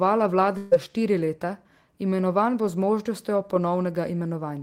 vlada za štiri leta, imenovan bo z možnostjo ponovnega imenovanja.